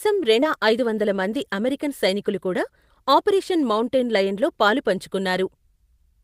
రెండు ఐదు వందలు మంది అమెరికన్ సైనికులు కూడా ఆపరేషన్ మౌంటైన్ లయన్లో పాలుపంచుకున్నారు.